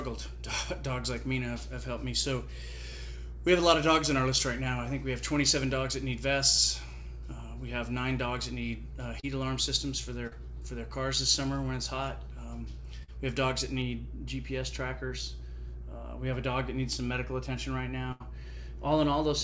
struggled, dogs like Mina have, have helped me. So we have a lot of dogs on our list right now. I think we have 27 dogs that need vests. Uh, we have nine dogs that need uh, heat alarm systems for their for their cars this summer when it's hot. Um, we have dogs that need GPS trackers we have a dog that needs some medical attention right now. All in all, those